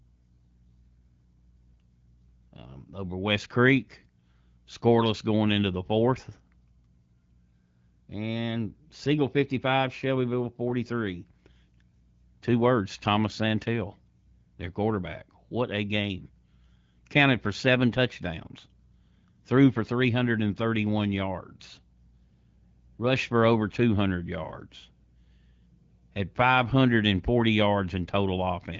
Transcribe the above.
um, over West Creek. Scoreless going into the fourth. And Siegel 55, Shelbyville 43. Two words Thomas Santel, their quarterback. What a game. Counted for seven touchdowns threw for 331 yards, rushed for over 200 yards, had 540 yards in total offense.